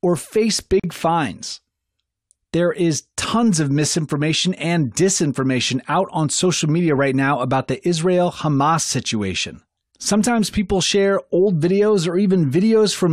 or face big fines. There is tons of misinformation and disinformation out on social media right now about the Israel Hamas situation. Sometimes people share old videos or even videos from